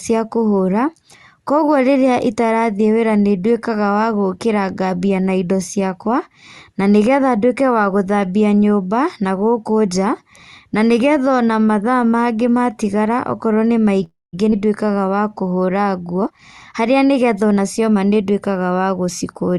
cia kũhũra. Koguo rĩrĩa itarathiĩ wĩra nĩnduĩkaga wa gũkĩra ngambia na indo ciakwa, na nĩgetha nduĩke wa gũthambia nyũmba, na gũkũ nja, na nĩgetha ona mathaa mangĩ matigara, okorwo nĩ maingĩ nĩnduĩkaga wa kũhũra nguo, harĩa nĩgetha ona cioma nĩnduĩkaga wa gũcikũnja